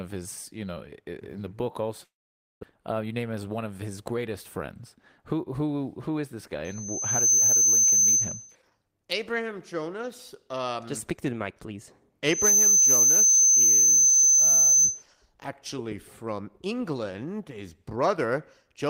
of his you know in the book also uh, you name as one of his greatest friends. Who who who is this guy, and how did how did Lincoln meet him? Abraham Jonas. Um, Just speak to the mic, please. Abraham Jonas is um, actually from England. His brother